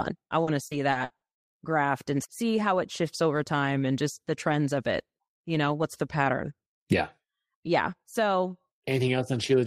I want to see that graft and see how it shifts over time and just the trends of it. You know, what's the pattern? Yeah. Yeah. So, anything else on Sheila